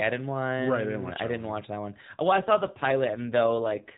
one. Right, I didn't watch. That I didn't one. watch that one. Oh, well, I saw the pilot, and though like,